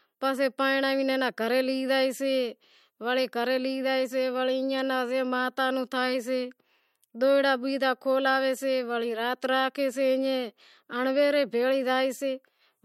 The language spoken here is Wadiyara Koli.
پسے پرنڑاوی ایئے ناں گھرے لی زائیسے وڑے گھرے ای دوہیڑا بیزا کھولائیسے انڑہوئار بھی بھیگی زایشے